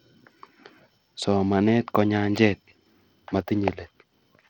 Somanet ko nyanjet motinyei let